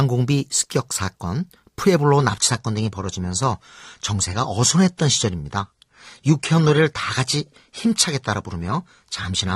무장공비 습격 사건, 프레블로 납치 사건 등이 벌어지면서 정세가 어순했던 시절입니다. 유쾌한 노래를 다 같이 힘차게 따라 부르며 잠시나마